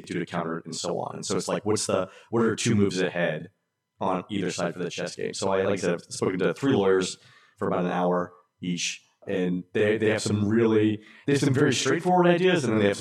do to counter it and so on? So it's like what's the what are two moves ahead on either side for the chess game? So I like I said, I've spoken to three lawyers for about an hour each and they they have some really they have some very straightforward ideas, and then they have